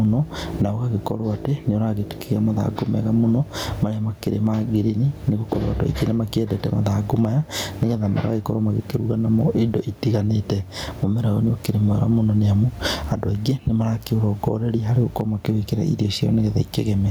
mũno na ũgagĩkorwo atĩ mega mũno marĩa makoragwo makĩrũganamo ido itiganĩte mũmera ũyũ nĩ ũkĩrĩ mwega mũno nĩ amũ andũ aĩngĩ nĩmarakĩũrogorerĩa harĩa marĩa marakĩrwo makĩwĩkĩra irĩo ciao nĩgetha ikĩgeme.